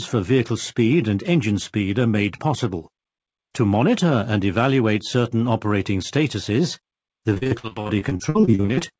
for vehicle speed and engine speed are made possible. To monitor and evaluate certain operating statuses, the Vehicle Body Control Unit